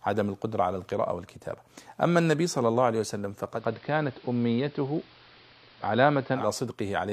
عدم القدرة على القراءة والكتابة أما النبي صلى الله عليه وسلم فقد كانت أميته علامة على صدقه عليه